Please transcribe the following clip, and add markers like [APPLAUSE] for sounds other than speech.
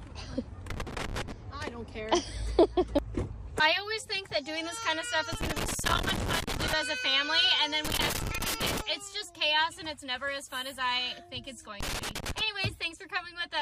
don't care. [LAUGHS] I always think that doing this kind of stuff is going to be so much fun to do as a family, and then we have screaming kids. It's just chaos, and it's never as fun as I think it's going to be. Anyways, thanks for coming with